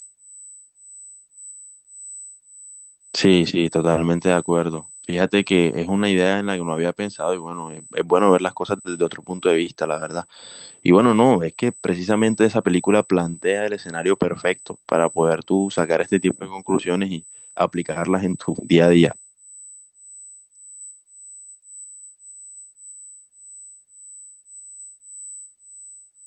sí, sí, totalmente de acuerdo. Fíjate que es una idea en la que no había pensado y bueno, es, es bueno ver las cosas desde otro punto de vista, la verdad. Y bueno, no, es que precisamente esa película plantea el escenario perfecto para poder tú sacar este tipo de conclusiones y aplicarlas en tu día a día.